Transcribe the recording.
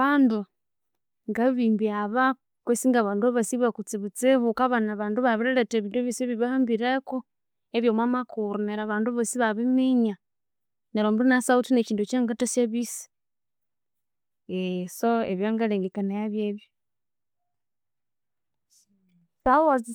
bandu ngabimbi aba kutse abandu abasibwe kustsibukutsibu ghukabana abandu ibabirilhetha ebindu ebyosi ebibahambireku ebyo omwa makuru neryu abandu abosi ibaminya neryu omundu inabya isawithe nge kindu ekyangathasabisa so ebyangalhengekanaya byebu.